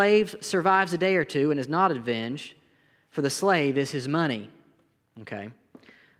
slave survives a day or two and is not avenged, for the slave is his money. Okay?